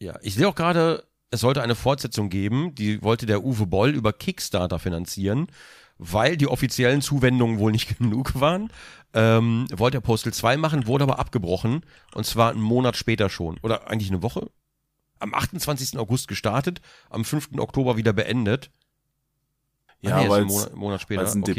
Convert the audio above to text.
Ja, ich sehe auch gerade, es sollte eine Fortsetzung geben, die wollte der Uwe Boll über Kickstarter finanzieren, weil die offiziellen Zuwendungen wohl nicht genug waren. Ähm, wollte er Postal 2 machen, wurde aber abgebrochen und zwar einen Monat später schon. Oder eigentlich eine Woche. Am 28. August gestartet, am 5. Oktober wieder beendet. Ah, ja, nee, weil es ein okay.